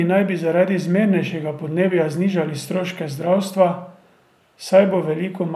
naj bi zaradi zmernejšega podnebja znižali stroške zdravstva, saj bo veliko